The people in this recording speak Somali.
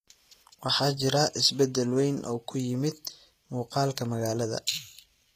Waxaa jira isbedel weyn oo ku yimid muuqaalka magaalada.